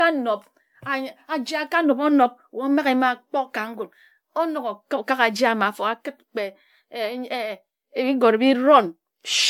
akanob and aje aku nob onob wae omage ẽ ma akpor ka ngun onok okak aje ame afor akid kpe eron